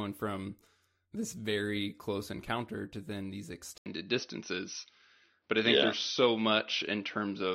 from this very close encounter to then these extended distances. But I think yeah. there's so much in terms